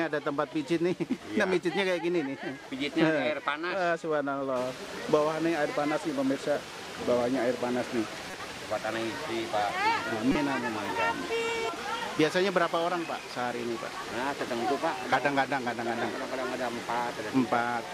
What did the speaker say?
ya. ada tempat pijit nih. Ya. Nah, pijitnya kayak gini nih. Pijitnya air panas. Ah, subhanallah. Bawahnya air panas nih pemirsa bawahnya air panas nih. Buat anak istri, Pak. Amin, amin. Biasanya berapa orang Pak sehari ini Pak? Nah tertentu Pak. Kadang-kadang, kadang-kadang. Kadang-kadang ada empat. Ada empat.